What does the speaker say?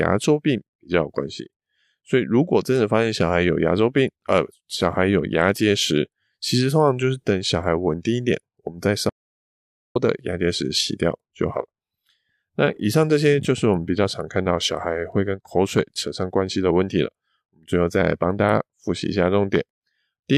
牙周病比较有关系。所以，如果真的发现小孩有牙周病，呃，小孩有牙结石，其实通常就是等小孩稳定一点。我们再稍的牙结石洗掉就好了。那以上这些就是我们比较常看到小孩会跟口水扯上关系的问题了。我们最后再帮大家复习一下重点：第